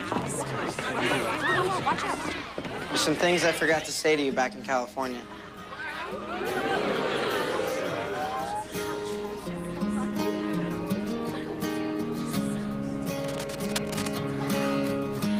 There's some things I forgot to say to you back in California.